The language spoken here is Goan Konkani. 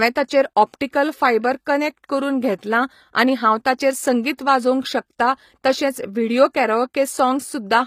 ताचेर ऑपटीकल फायबर कनॅक्ट करून घेतलां आनी हांव ताचेर संगीत वाजोंक शकता तशेच व्हिडीयो केरेओके सॉंग्स सुद्दां